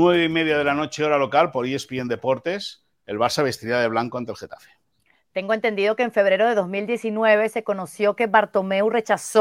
9 y media de la noche hora local por ESPN Deportes, el Barça vestiría de blanco ante el Getafe. Tengo entendido que en febrero de 2019 se conoció que Bartomeu rechazó